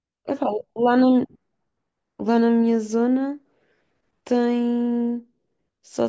Epá, lá na, lá na minha zona tem. Só